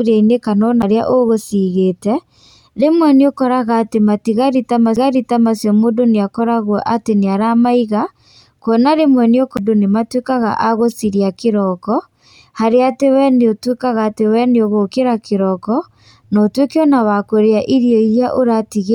thaburia-inĩ kana ona harĩa ũgũcigĩte. Rĩmwe nĩ ũkoraga atĩ matigarĩ ta macio mũndũ nĩ akoragwo atĩ nĩ aramaiga, kuona rĩmwe nĩ andũ nĩ matuĩkaga a gũcirĩa kĩroko, harĩa atĩ we nĩ ũtuĩkaga atĩ we nĩ ũgũkĩra kĩroko, na ũtuĩke ona wa kũrĩa irio irĩa ũratigĩtie.